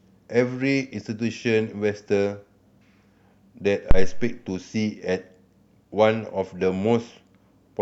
every institution investor that I speak to see as one of the most